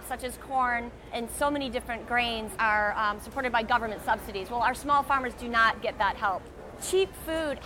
such as corn and so many different grains are um, supported by government subsidies. Well, our small farmers do not get that help cheap food